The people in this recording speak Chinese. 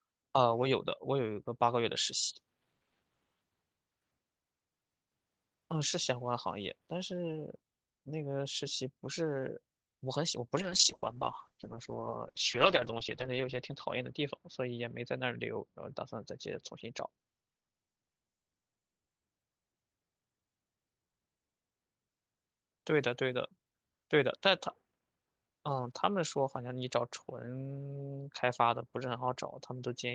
啊，我有的，我有一个八个月的实习，嗯，是相关行业，但是那个实习不是我很喜，我不是很喜欢吧，只能说学到点儿东西，但是也有一些挺讨厌的地方，所以也没在那儿留，然后打算再接着重新找。对的，对的，对的，但他嗯，他们说好像你找纯开发的不是很好找，他们都建